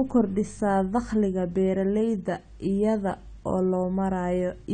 kordhisaa dakhliga beeralayda iyada oo loo marayo